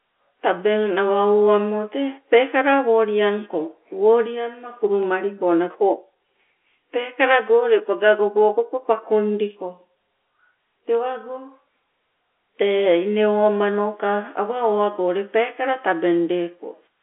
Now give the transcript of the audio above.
tabeng nawa owamo tee peekala woliangko woliangma kulumaliko, napo peekala ule pagagogo pakundiko tewago tee inne owamanoka awa owago o ule peekala tabeng lepo.